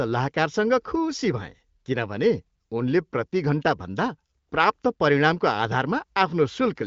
सल्लाहकारसँग खुसी भएँ किनभने उनले प्रतिघन्टाभन्दा प्राप्त परिणामको आधारमा आफ्नो शुल्क